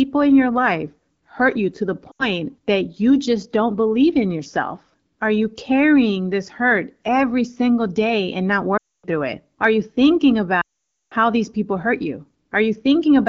people in your life hurt you to the point that you just don't believe in yourself? Are you carrying this hurt every single day and not working through it? Are you thinking about how these people hurt you? Are you thinking